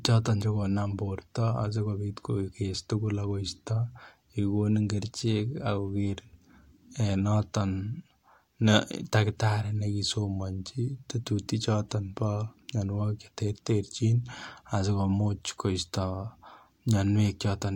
choton Che konam borto asikobit koges tugul ak koisto ye kigonin kerichek ak koisto noton takitari ne kisomonji tetutik choton bo mianwogik Che terterchin asi komuch koisto mianwek choton